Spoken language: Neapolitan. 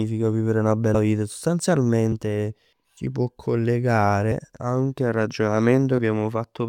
significa vivere 'na bella vita? Sostanzialmente si può collegare anche al ragionamento abbiamo fatto